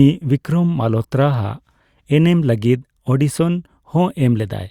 ᱩᱱᱤ ᱵᱤᱠᱨᱚᱢ ᱢᱟᱞᱦᱳᱛᱨᱟ ᱟᱜ ᱮᱱᱮᱢ ᱞᱟᱹᱜᱤᱫ ᱚᱰᱤᱥᱚᱱ ᱦᱚᱸ ᱮᱢ ᱞᱮᱫᱟᱭ ᱾